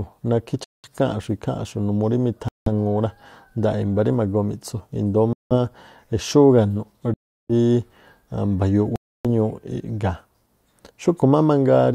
nákhí chákáa̱nꞌxu̱ꞌ ikháa̱nꞌxu̱ numuu rí mithaŋuu rá. Nda̱a̱ꞌ i̱mba̱ rí ma̱goo mi̱ꞌtsu. I̱ndóó má exúú ganu̱ꞌ ríí mba̱yu̱u̱ꞌ wéñuuꞌ iꞌga̱a̱. Xúꞌkhu̱ má mangaa